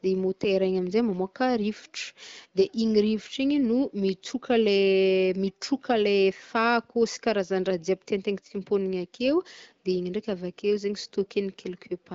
igny motera igny amzay mamoaka rivotry, de igny rivotry igny no mitsoka le- mitroka le fako sy karazandraha jiaby tiantegna tsimpognina akeo, de igny ndraiky avake zegny stokeny quelque